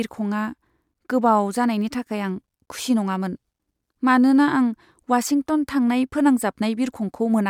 बिरखंआ गोबाव जानायनि थाखाय आं खुसि नङामोन, मानोना आं वाशिंटन थांनाय फोनांजाबनाय बिरखंखौ